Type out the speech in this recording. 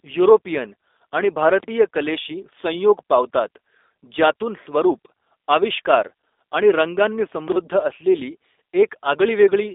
European आणि भारतीय कलेशी संयोग पावतात, ज्यातून स्वरूप, आविष्कार आणि रंगांनी समृद्ध असलेली एक आगळीवैगळी